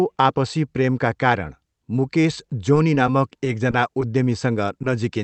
आपसी प्रेमका कारण मुकेस जोनी नामक एकजना उद्यमीसँग नजिकिन्छन्।